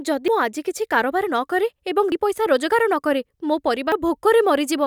ଯଦି ମୁଁ ଆଜି କିଛି କାରବାର ନ କରେ ଏବଂ ଦି' ପଇସା ରୋଜଗାର ନ କରେ, ମୋ ପରିବାର ଭୋକରେ ମରିଯିବ।